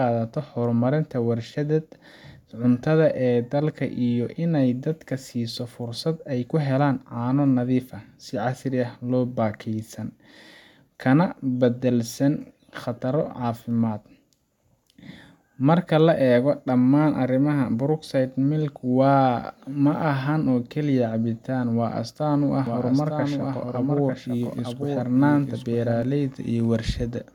qaadato horumarinta warshadaha cuntada ee dalka iyo inay dadka siiso fursad ay ku helaan caano nadiif ah, si casri ah u baakadaysan, kana badbaadsan khataro caafimaad. Marka la eego dhammaan arrimahan, Brookside milk, ma ahan oo keliya cabitaan waa astaan u ah horumarka, shaqo abuurka, iyo isku xirnaanta beeraleyda iyo warshadaha.